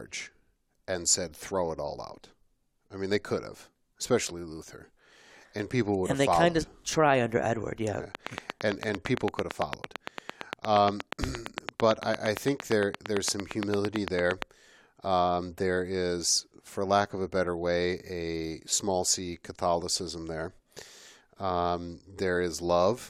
and said, throw it all out. I mean, they could have, especially Luther. And people would and they kind of try under Edward, yeah. yeah. And and people could have followed. Um, but I, I think there there's some humility there. Um, there is, for lack of a better way, a small c Catholicism there. Um, there is love,